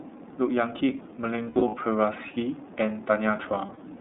Look Yan Kit Milenko Prvacki and Tanya Chua